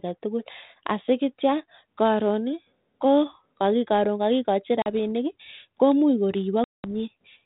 age tugul asineitio karon kakikochi rapinik komuch koribok komie